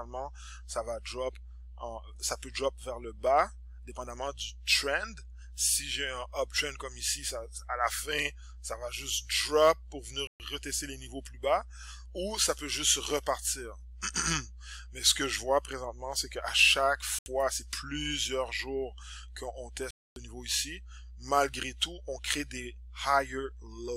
ça va drop, en, ça peut drop vers le bas, dépendamment du trend, si j'ai un uptrend comme ici, ça, à la fin, ça va juste drop pour venir retester les niveaux plus bas, ou ça peut juste repartir. Mais ce que je vois présentement, c'est qu'à chaque fois, c'est plusieurs jours qu'on teste le niveau ici. Malgré tout, on crée des higher lows.